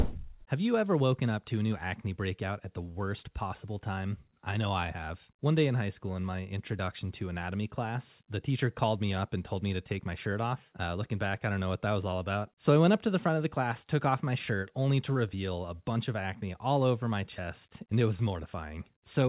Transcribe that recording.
Have you ever woken up to a new acne breakout at the worst possible time? I know I have. One day in high school, in my introduction to anatomy class, the teacher called me up and told me to take my shirt off. Uh, looking back, I don't know what that was all about. So I went up to the front of the class, took off my shirt, only to reveal a bunch of acne all over my chest, and it was mortifying. So